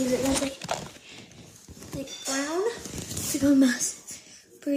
that there's like, like brown. It's like a mess